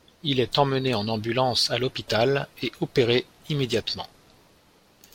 Il est emmené en ambulance à l'hôpital et opéré immédiatement.